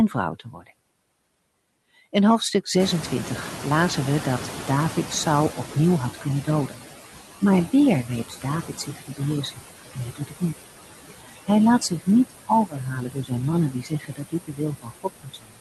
vrouw te worden. In hoofdstuk 26 lazen we dat David Saul opnieuw had kunnen doden. Maar weer weet David zich te beheersen en hij doet het niet. Hij laat zich niet overhalen door zijn mannen die zeggen dat dit de wil van God moet zijn.